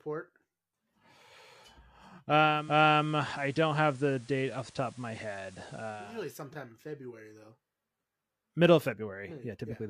report? Um, I don't have the date off the top of my head. Um, it's usually sometime in February though. Middle of February. Hmm, yeah. Typically yeah.